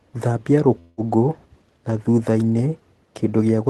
Thambia rũkũngũ na thutha-inĩ kĩndũ gĩa